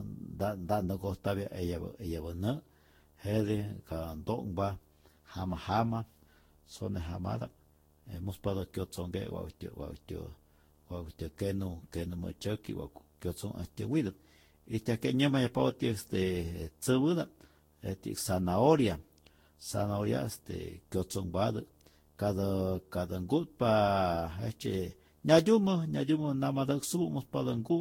nn- nta' nta'ntä nkojtapya eyapä nä', jete katä nto'nhpa jama jama sone jamata'p e muspatä kyotzonhke' wa'ktyä wa'kyä wa'kutyä kenu kenu mä'tzyäki, wa'ku kyotzonh äjtyä witäp, ijtyajke' nyäjmayajpapä ti'yäk este je tzäpäta'p je ti'yäk zanahoria, zanahoria' este kyotzonhpatä katä katä nkutpa jejtzye nyatyumä nyatyumä namatä'ksupä muspatä nku'tu